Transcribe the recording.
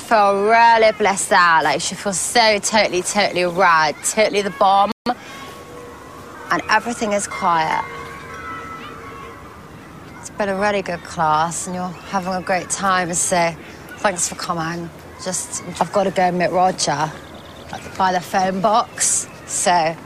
feel really blessed out. Like, you should feel so totally, totally rad, totally the bomb. And everything is quiet. It's been a really good class and you're having a great time, so thanks for coming. Just, I've got to go meet Roger by the phone box. So